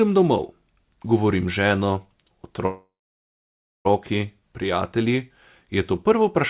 domov, govorim z ženo, otroki, prijatelji, je to prvo